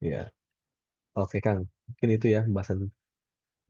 Iya. Oke, Kang. Mungkin itu ya pembahasan